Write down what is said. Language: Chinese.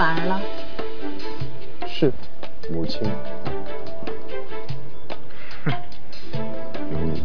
婉儿了。是。母亲，你